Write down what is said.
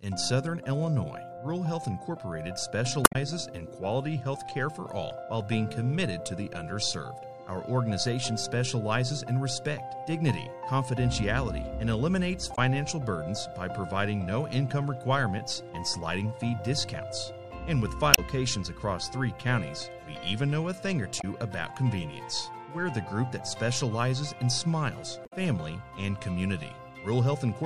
In Southern Illinois, Rural Health Incorporated specializes in quality health care for all while being committed to the underserved. Our organization specializes in respect, dignity, confidentiality, and eliminates financial burdens by providing no income requirements and sliding fee discounts. And with five locations across three counties, we even know a thing or two about convenience. We're the group that specializes in smiles, family, and community. Rural Health